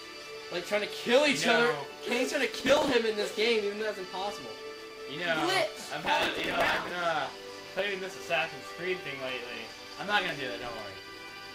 like trying to kill each no. other. Kane's trying to kill him in this game, even though that's impossible. You know, I'm ha- you know, I've been uh, playing this Assassin's Creed thing lately. I'm not gonna do that. Don't worry.